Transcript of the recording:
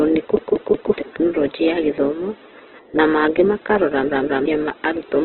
na kũhũthĩra Tekinoronjĩ ya Gĩthomo, na mangĩ makirora meciria ma arutwo